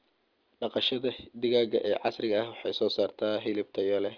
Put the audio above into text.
Dhaqashada digaaga ee casriga ah waxay soo saartaa hilib tayo leh.